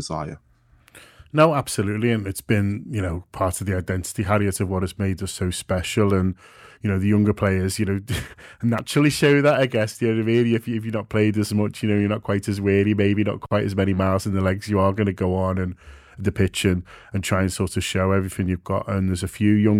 desire. No, absolutely, and it's been you know part of the identity, Harriet, of what has made us so special, and you know the younger players, you know, naturally show that. I guess you know what I mean. If, you, if you've not played as much, you know, you're not quite as weary, maybe not quite as many miles in the legs. You are going to go on and the pitch and, and try and sort of show everything you've got. And there's a few young